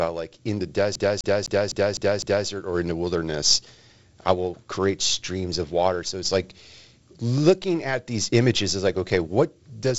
about like in the desert or in the wilderness i will create streams of water so it's like looking at these images is like, okay, what does